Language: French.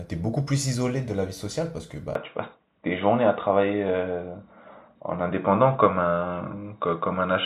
t'es beaucoup plus isolé de la vie sociale parce que bah, tu passes des journées à travailler euh, en indépendant comme un, co- comme un